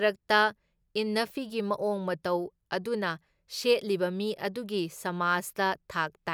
ꯃꯔꯛꯇ ꯏꯟꯅ ꯐꯤꯒꯤ ꯃꯑꯣꯡ ꯃꯇꯧ ꯑꯗꯨꯅ ꯁꯦꯠꯂꯤꯕ ꯃꯤ ꯑꯗꯨꯒꯤ ꯁꯃꯥꯖꯇ ꯊꯥꯛ